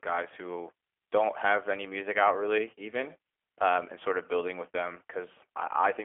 guys who don't have any music out really, even, um, and sort of building with them because I, I think